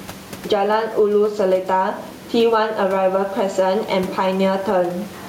Jalan Ulu Seletar T One Arrival Crescent and Pioneer Turn